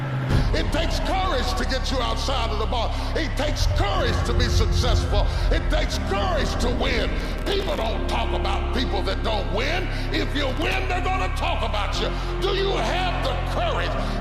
It takes courage to get you outside of the box. It takes courage to be successful. It takes courage to win. People don't talk about people that don't win. If you win, they're going to talk about you. Do you have the courage